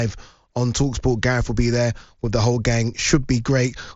on Talksport. Gareth will be there with the whole gang. Should be great.